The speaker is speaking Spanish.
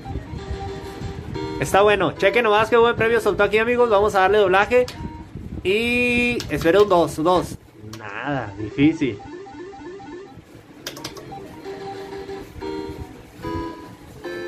Está bueno. Chequen nomás qué buen premio soltó aquí, amigos. Vamos a darle doblaje. Y espero un 2, 2. Nada, difícil.